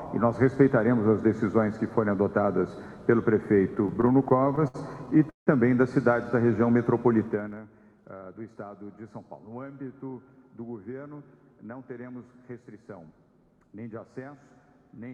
e nós respeitaremos as decisões que forem adotadas pelo prefeito Bruno Covas e também das cidades da região metropolitana uh, do estado de São Paulo. No âmbito do governo, não teremos restrição nem de acesso, nem